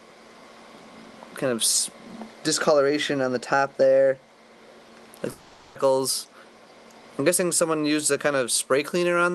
kind of discoloration on the top there, like speckles. I'm guessing someone used a kind of spray cleaner on